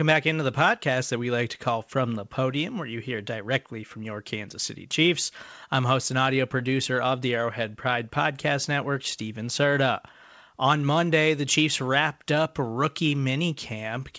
back into the podcast that we like to call From the Podium, where you hear directly from your Kansas City Chiefs. I'm host and audio producer of the Arrowhead Pride Podcast Network, Steven Serta. On Monday, the Chiefs wrapped up rookie minicamp,